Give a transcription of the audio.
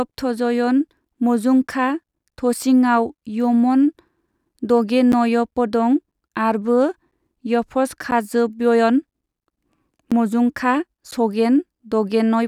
यबथजयन मजुङखा थझिआव यमन दगेनयपदं आरबो यफसखाजबोयन मजुंखा सगेन दगेनयपदं।